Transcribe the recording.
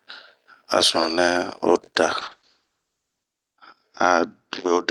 a sunu nɛ o da a we o